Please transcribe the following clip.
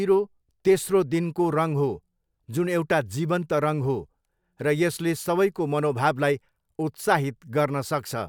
खैरो तेस्रो दिनको रङ हो, जुन एउटा जीवन्त रङ हो र यसले सबैको मनोभावलाई उत्साहित गर्न सक्छ।